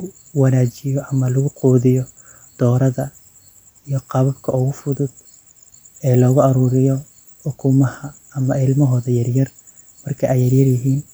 wanaajiyo ama loogu quudiyo doorada. Iyo qababka ugu fudud loogu aruuriyo ukumaha ama ilmahooda yeryer marka ay yeryerihiin,